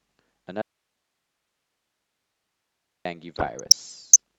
another dengue virus